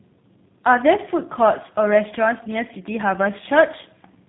are there food courts or restaurants near City Harvest Church